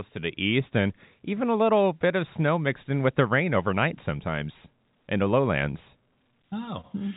to the east, and even a little bit of snow mixed in with the rain overnight sometimes in the lowlands. Oh, hmm.